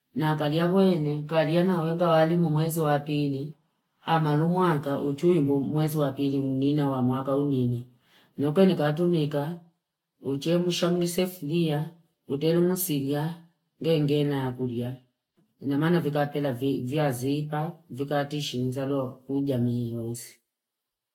naakaliya kwenu kaliya nawe na waalimu mwezi wa pili amanumwanga uchuindu mwezi wapili mnina wa mwaka unina nyokani katumika kuchemsha mri sefuria kutelumu silya genge nakulia inamaana vikapela vi- vyaazipa vikatishinza lo ku jamii wenzi.